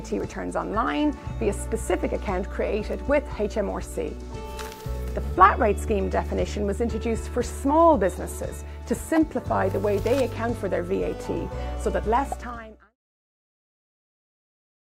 returns online via specific account created with HMRC. The flat rate scheme definition was introduced for small businesses to simplify the way they account for their VAT so that less time and money is spent on keeping VAT records